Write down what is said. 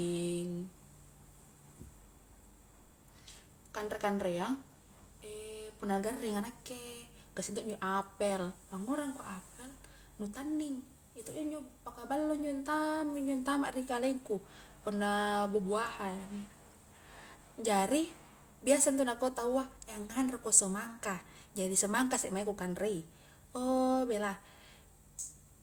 gassing kanre-kanreang, punna garringa nakke, gassing to injo apel, angura angkua apel, nu tanning, iya tokji injo paka ballo injo antama injo antama ri kalengku punna bua-buahan, jari biasa intu nakua taua, angnganre ko semangka, jadi semangka isse mae ku kanrei ou bela,